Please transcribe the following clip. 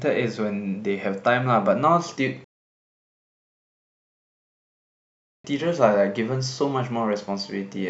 that is when they have time lah but now t~ teachers are like given so much more responsibility